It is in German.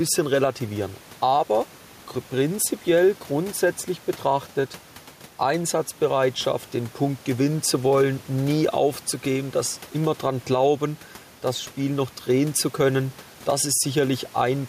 bisschen relativieren. Aber prinzipiell, grundsätzlich betrachtet, Einsatzbereitschaft, den Punkt gewinnen zu wollen, nie aufzugeben, das immer dran glauben, das Spiel noch drehen zu können, das ist sicherlich ein